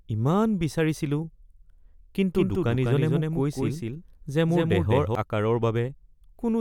ইমান বিচাৰিছিলো কিন্তু দোকানীজনে মোক কৈছিল যে মোৰ দেহৰ আকাৰৰ বাবে কোনো